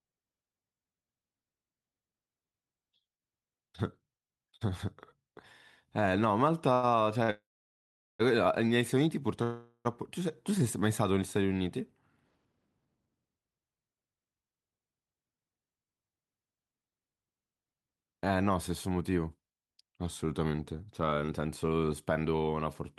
Eh no, Malta, cioè, quella- negli Stati Uniti purtroppo... Tu sei, tu sei mai stato negli Stati Uniti? Eh no, stesso motivo, assolutamente. Cioè, nel senso, spendo una